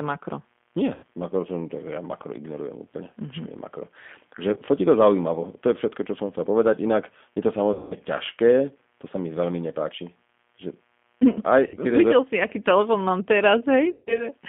to makro. Nie, makro, to, ja makro ignorujem úplne, mm-hmm. čo mhm. je makro. Takže fotí to zaujímavo. To je všetko, čo som chcel povedať. Inak je to samozrejme ťažké, to sa mi veľmi nepáči. Že aj, keď Videl to... si, aký telefon mám teraz, hej?